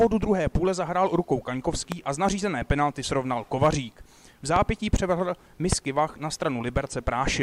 úvodu druhé půle zahrál rukou Kaňkovský a z nařízené penalty srovnal Kovařík. V zápětí převrhl misky vach na stranu Liberce Prášil.